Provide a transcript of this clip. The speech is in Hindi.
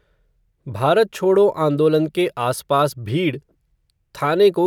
भारत छोडो आन्दोलन के आसपास भीड़, थाने को